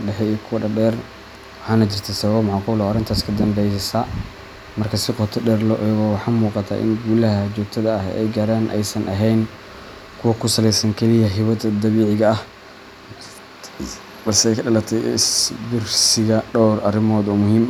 dhexe iyo kuwa dhaadheer, waxaana jirta sabab macquul ah oo arrintaas ka dambeysa. Marka si qoto dheer loo eego, waxaa muuqata in guulaha joogtada ah ee ay gaaraan aysan ahayn kuwo ku saleysan kaliya hibada dabiiciga ah, balse ay ka dhalatay is biirsiga dhowr arrimood oo muhiim